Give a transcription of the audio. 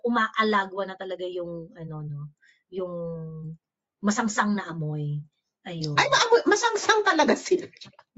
umaalagwa na talaga yung ano no, yung masangsang na amoy. Ayun. Ay, maamoy, masangsang talaga sila.